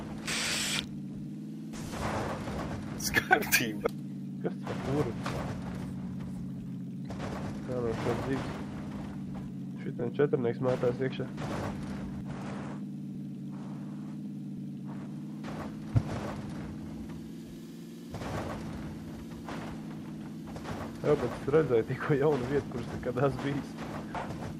Skartība. Kas tā kūra? Tā nav sardzīgs. Šitien četrnieks mētās iekšā. Jā, bet es redzēju tikko jaunu vietu, kuras nekad esmu bijis.